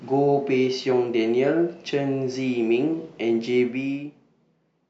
Goh Pei Siong Daniel Chen Zhiming and J B